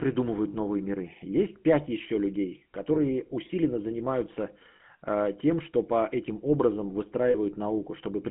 придумывают новые миры. Есть 5 еще людей, которые усиленно занимаются э, тем, что по этим образом выстраивают науку, чтобы